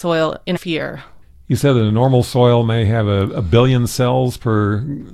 soil interfere. You said that a normal soil may have a, a billion cells per